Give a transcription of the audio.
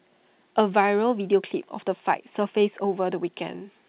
A viral video clip of the fight surfaced over the weekend